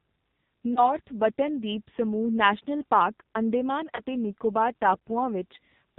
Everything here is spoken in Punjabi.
ਨੌਰਥ ਬਟਨ ਦੀਪ ਸਮੂਹ ਨੈਸ਼ਨਲ ਪਾਰਕ ਅੰਡੇਮਾਨ ਅਤੇ ਨਿਕੋਬਾਰ ਟਾਪੂਆਂ ਵਿੱਚ